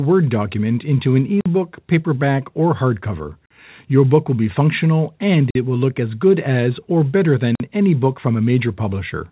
Word document into an ebook, paperback, or hardcover. Your book will be functional and it will look as good as or better than any book from a major publisher.